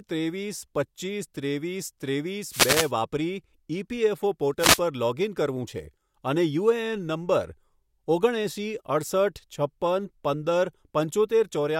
ત્રેવીસ પચ્ચીસ ત્રેવીસ ત્રેવીસ બે વાપરી ઇપીએફઓ પોર્ટલ પર લોગઇન કરવું છે અને યુએએન નંબર ઓગણએંસી અડસઠ છપ્પન પંદર પંચોતેર ચોર્યાશી